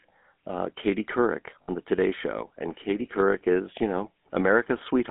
uh, Katie Couric on the Today Show. And Katie Couric is, you know, America's sweetheart.